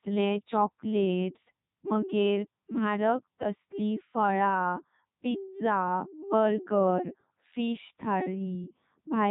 तसले चॉकलेटस्, मगर मारीक तसली फळा, पिझ्झा, बर्गर, फिश थाळी,